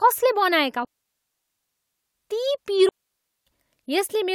कसले बनाएका यति पिरो यसले